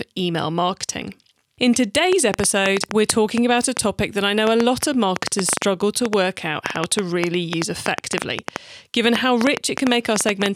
email marketing. In today's episode, we're talking about a topic that I know a lot of marketers struggle to work out how to really use effectively. Given how rich it can make our